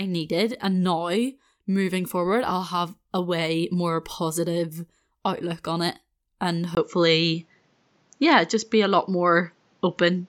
needed. And now, moving forward, I'll have a way more positive outlook on it and hopefully, yeah, just be a lot more open